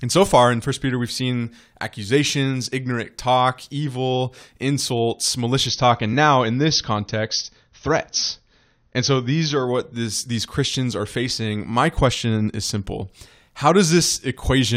And so far in 1 Peter, we've seen accusations, ignorant talk, evil, insults, malicious talk, and now in this context, threats. And so these are what this, these Christians are facing. My question is simple How does this equation